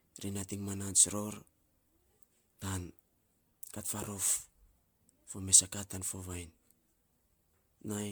ri nating manaats ror tan kat faarof fo mes a ka tan fo vainy, vainy